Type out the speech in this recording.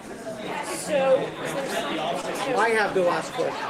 is there something? I have the last question.